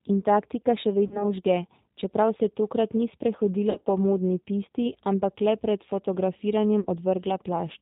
In taktika še vedno vžge, čeprav se tokrat ni sprehodila po modni pisti, ampak le pred fotografiranjem odvrgla plašč.